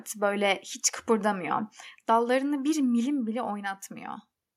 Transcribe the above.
böyle hiç kıpırdamıyor. Dallarını bir milim bile oynatmıyor.